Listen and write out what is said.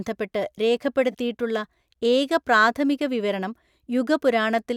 ബന്ധപ്പെട്ട് രേഖപ്പെടുത്തിയിട്ടുള്ള ഏക പ്രാഥമിക വിവരണം യുഗപുരാണത്തിൽ